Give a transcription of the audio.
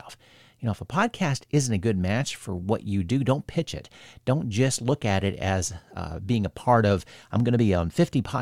You know, if a podcast isn't a good match for what you do, don't pitch it. Don't just look at it as uh, being a part of. I'm going to be on 50